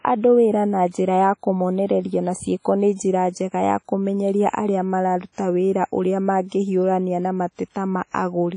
andũ wĩra na njĩra ya kũmonereria na ciĩko nĩ njĩra njega ya kũmenyeria arĩa mararuta wĩra ũrĩa mangĩhiũrania na mateta ma agũri.